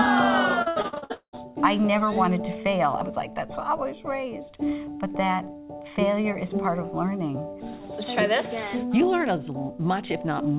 I never wanted to fail. I was like, that's how I was raised. But that failure is part of learning. Let's try this. You learn as much, if not